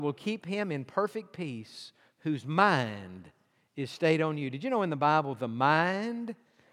will keep him in perfect peace whose mind is stayed on you. Did you know in the Bible, the mind